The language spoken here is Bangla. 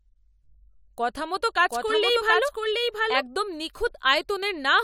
কথা মতো কাজ করলেই ভালো। একদম নিখুঁত আয়তনের না